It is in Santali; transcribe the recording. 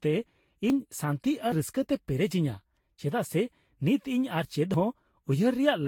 ᱤᱧ ᱥᱟᱱᱛᱤ ᱟᱨ ᱨᱟᱹᱥᱠᱟᱹ ᱛᱮᱭ ᱯᱮᱨᱮᱡᱤᱧᱟ ᱪᱮᱫᱟᱜ ᱥᱮ ᱱᱤᱛ ᱤᱧ ᱟᱨ ᱪᱮᱫᱦᱚᱸ ᱩᱭᱦᱟᱹᱨ ᱨᱮᱭᱟᱜ